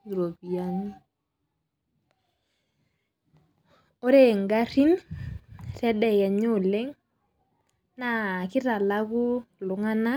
iropiyiani ore ngarin tedekenya oleng na kitalaku ltunganak